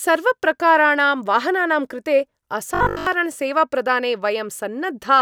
सर्वप्रकाराणां वाहनानां कृते असाधारणसेवाप्रदाने वयं सन्नद्धाः